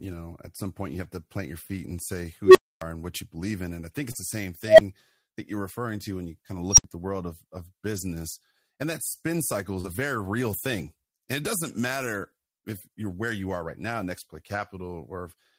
you know, at some point you have to plant your feet and say who are and what you believe in. And I think it's the same thing that you're referring to when you kind of look at the world of, of business. And that spin cycle is a very real thing. And it doesn't matter if you're where you are right now, next play capital, or if